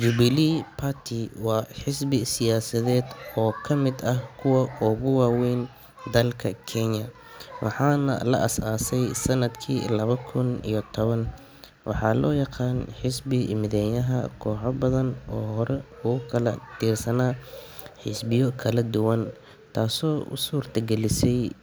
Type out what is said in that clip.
Jubilee party waa xisbii siyasadeed oo ka kamid ah kuwa ogu waweyn dalka Kenya, waxana la as ase sanadkii laba kun iyo toban waxaa loo yaqan xisbi mideeyaha koxa badan oo hore ogu kala tirsana xisbiyo kala duban taaso usurta gelisey